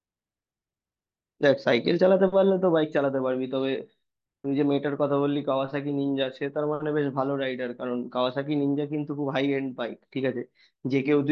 দেখ সাইকেল চালাতে পারলে তো বাইক চালাতে পারবি তবে তুই যে মেয়েটার কথা বললি কাওয়াসাকি নিনজা সে তার মানে বেশ ভালো রাইডার কারণ কাওয়াসাকি নিনজা কিন্তু খুব হাই এন্ড বাইক ঠিক আছে যে কেউ